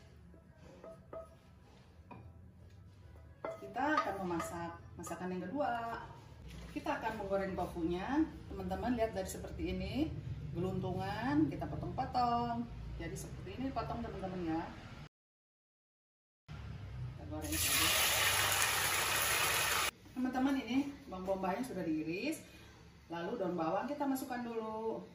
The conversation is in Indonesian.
masak Masakan yang kedua, kita akan menggoreng tofunya. Teman-teman lihat dari seperti ini, geluntungan, kita potong-potong. Jadi seperti ini potong teman-teman ya. Kita goreng Teman-teman ini bawang bombaynya sudah diiris. Lalu daun bawang kita masukkan dulu.